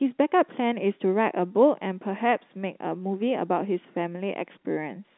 his backup plan is to write a book and perhaps make a movie about his family experience